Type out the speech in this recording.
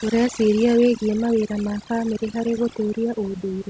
ũreciria wĩgie mawĩra ma bamĩrĩ harĩ gũtũũria ũndũire?